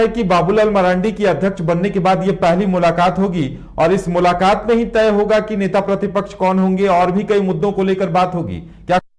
कि बाबूलाल मरांडी की अध्यक्ष बनने के बाद यह पहली मुलाकात होगी और इस मुलाकात में ही तय होगा कि नेता प्रतिपक्ष कौन होंगे और भी कई मुद्दों को लेकर बात होगी क्या